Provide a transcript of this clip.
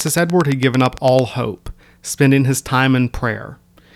Edward had given up all hope, spending his time in prayer.